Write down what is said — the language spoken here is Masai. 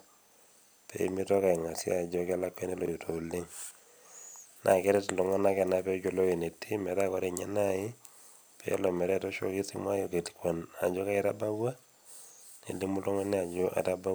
pee meitoki aingasia ajo kelakua eneloito oleng'. Naa keret iltung'ana ena pee eyiolou ewueji netii metaa ore naaji pelo metaa etooshokoki esimu aikilikwanishore ajo kaji itabauwa, nelimu oltung'ani ajo atabauwua